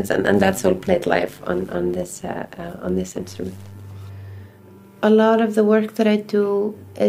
and, and that's all played live on on this uh, uh, on this instrument a lot of the work that I do is